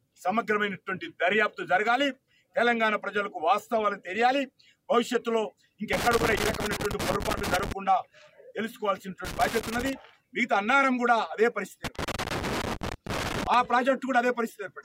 సమగ్రమైనటువంటి దర్యాప్తు జరగాలి తెలంగాణ ప్రజలకు వాస్తవాలు తెలియాలి భవిష్యత్తులో ఇంకెక్కడ కూడా ఈ రకమైనటువంటి పొరపాట్లు జరగకుండా తెలుసుకోవాల్సినటువంటి బాధ్యత ఉన్నది మిగతా అన్నారం కూడా అదే పరిస్థితి ఏర్పడింది ఆ ప్రాజెక్టు కూడా అదే పరిస్థితి ఏర్పడింది